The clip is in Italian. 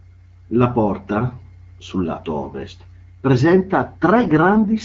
La porta, sul lato ovest, presenta tre grandi